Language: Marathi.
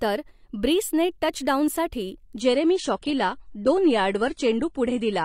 ब्रीसने टचडाउनसाठी जेरेमी शॉकीला दोन यार्डवर चेंडू पुढे दिला.